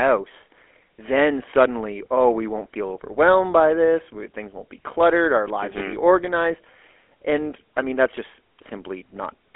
house, then suddenly, oh, we won't feel overwhelmed by this. We, things won't be cluttered. Our lives mm-hmm. will be mm-hmm. organized. And I mean, that's just simply not